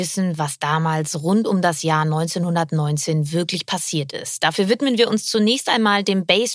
wissen, was damals rund um das Jahr 1919 wirklich passiert ist. Dafür widmen wir uns zunächst einmal dem Baseball